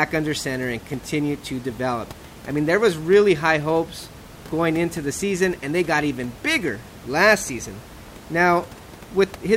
under center and continue to develop. I mean, there was really high hopes going into the season, and they got even bigger last season. Now, with his